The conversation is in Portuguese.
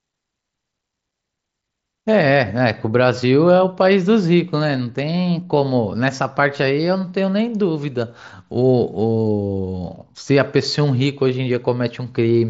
É, é, é, que o Brasil é o país dos ricos, né? Não tem como. Nessa parte aí eu não tenho nem dúvida. O, o, se a pessoa, um rico hoje em dia comete um crime,